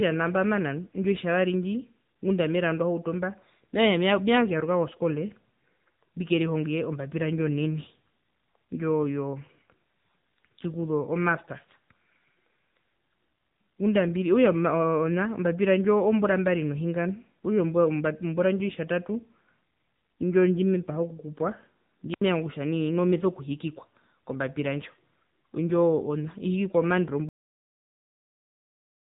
okutja nao handje mbamana nu indji oitjavari ndji ngunda ameranda ohauto mba mevanga okuyaruka koskole mbikerihonge ombapira indjo nene indjo yo yo ndjikuza omasters ngunda ambiri okutja oo oo ombapira ndjo ombura mbari nohinga nu okutja ombura ndjo oitjatatu indjo ndjimepaha okukupwa ondjimevanga kutja nai ondjimevanga okuhikikwa kombapira ndjo indjoo ihikikwa omaandero wombura